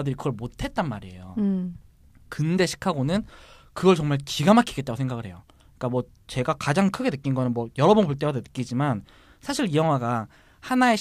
영화들이 그걸 못 했단 말이에요. 근데 시카고는 그걸 정말 기가 막히겠다고 생각을 해요. 그러니까 뭐 제가 가장 크게 느낀 거는 뭐 여러 번 볼 때마다 느끼지만 사실 이 영화가 하나의